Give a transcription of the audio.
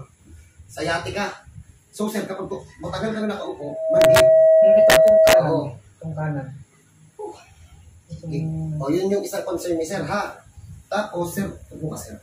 Sayate ka. So sir, kapag po, matagal kang nakaupo, manhid. Mm, ito, itong kanan. Oo. Itong kanan. Oh. Okay. O yun yung isang concern ni sir ha. Tapos sir, ito ka sir.